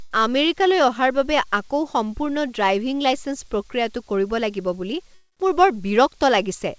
আমেৰিকালৈ অহাৰ বাবে আকৌ সম্পূৰ্ণ ড্ৰাইভিং লাইচেঞ্চ প্ৰক্ৰিয়াটো কৰিব লাগিব বুলি মোৰ বৰ বিৰক্ত লাগিছে।